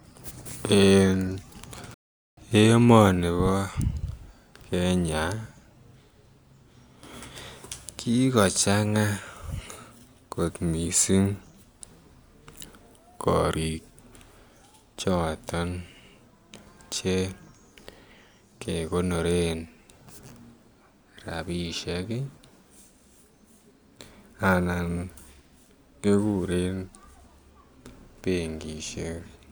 En emoni bo Kenya kikochanga kot mising korik choton Che kekonoren rabisiek anan kiguren benkisiek